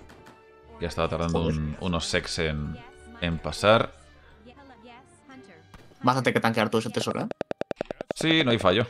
Ya estaba tardando unos sex en, pasar. Vas que tanquear todo ese tesoro, ¿eh? Sí, no hay fallo.